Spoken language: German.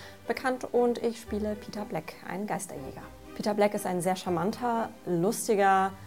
bekannt und ich spiele Peter Black, einen Geisterjäger. Peter Black ist ein sehr charmanter, lustiger,